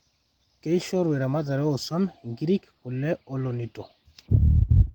keishoru eramatare oo swam inkirik, kule oo lonito